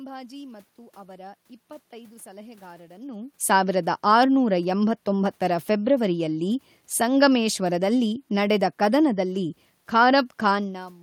ಸಂಭಾಜಿ ಮತ್ತು ಅವರ ಇಪ್ಪತ್ತೈದು ಸಲಹೆಗಾರರನ್ನು ಸಾವಿರದ ಆರುನೂರ ಎಂಬತ್ತೊಂಬತ್ತರ ಫೆಬ್ರವರಿಯಲ್ಲಿ ಸಂಗಮೇಶ್ವರದಲ್ಲಿ ನಡೆದ ಕದನದಲ್ಲಿ ಖಾರಬ್ ಖಾನ್ ನ